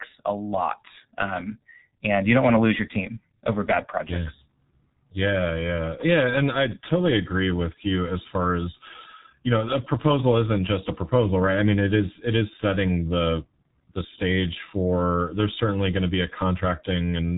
a lot. Um, and you don't want to lose your team over bad projects. Yeah. yeah, yeah, yeah. And I totally agree with you as far as you know, the proposal isn't just a proposal, right? I mean, it is it is setting the the stage for there's certainly going to be a contracting and,